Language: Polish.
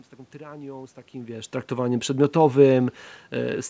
z taką tyranią, z takim, wiesz, traktowaniem przedmiotowym, e, z